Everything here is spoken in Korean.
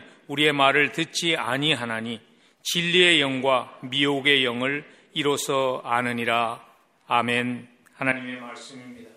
우리의 말을 듣지 아니하나니 진리의 영과 미혹의 영을 이로써 아느니라. 아멘. 하나님의 말씀입니다.